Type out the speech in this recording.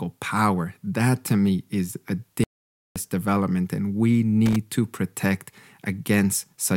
power. That to me is a dangerous development, and we need to protect against such